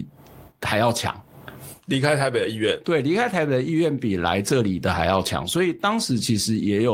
还要强。离开台北的意愿，对，离开台北的意愿比来这里的还要强。所以当时其实也